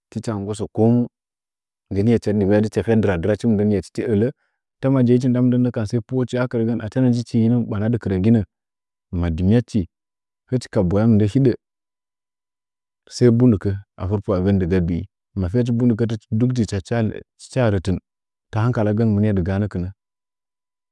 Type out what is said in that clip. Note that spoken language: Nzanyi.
tɨcha nggoshi kornu ndən hicha dɨmyadi fa jradrachi mɨndən ya tichi ələ, ta ma jeichi nda mɨndən nəkam tasai